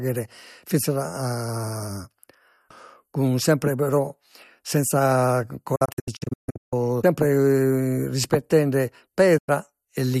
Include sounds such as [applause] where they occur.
finzas a [hesitation] cun sempre però senza colate di cemento, sempre [hesitation] rispettende pedra e